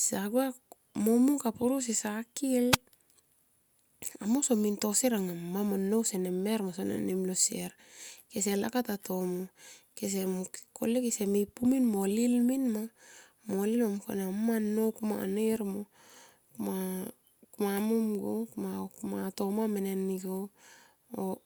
Sa gua mo mung kapuru sesa kil amo so min tosier anga a mma mo nnou sene mer mo sene nimol sier. Kese lakap tato amor. Kole kese mi pumin mo lil min ma mo lil mo mungkone a mm mo nnou kuma nir mo kuma mom go, kuma toma meneni go o